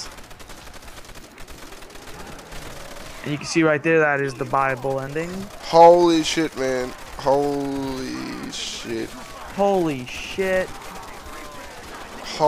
And you can see right there, that is the buyable ending. Holy shit, man. Holy shit. Holy shit.